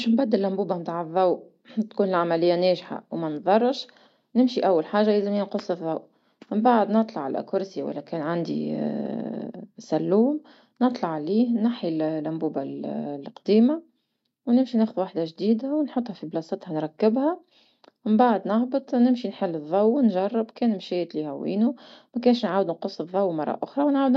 نبدل لمبوب متاع الضو تكون العملية ناجحة ومنضرش، نمشي أول حاجة لازمني نقص الضو، منبعد نطلع على كرسي ولا كان عندي سلوم مطلع عليه نحي لمبوبة لقديمة ونمشي ناخذ وحدة جديدة نحطها في بلاصتها نركبها منبعد نهبط نمشي نحل الضو نجر كان مشات لها وينو، مكاش نعاود نقص الضو مرة أخرى ونعاود